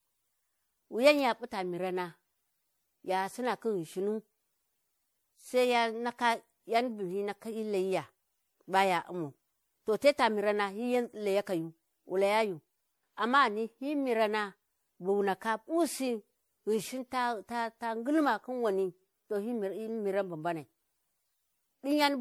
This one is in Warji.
Wuyan ya p'u ta mirana ya Sinna khin Ghinshinu, Sai ya naka yani bu hyi naka hyi Layiya ba ya ummau To te ta mirana hyi yan Laya Kayu, wu Layayu. Amma ghani hyi mirana bu wu ndaka, pʉ si Ghinshin "ta ta" ta ghulma khin wani to hyi hyi miran bu mbanai. Ɗin yani